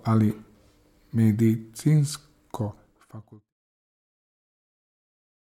ali medicinsko fakulteto, kjer v nekaj urah